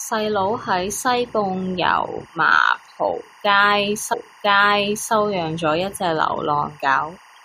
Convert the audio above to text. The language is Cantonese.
細佬喺西貢油麻莆街收養左一隻流浪狗